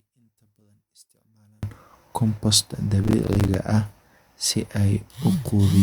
inta badan isticmaalaan compost dabiiciga ah si ay u quudiyaan